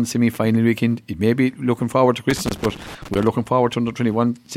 semi final weekend. It may be looking forward to Christmas, but we're looking forward to under 21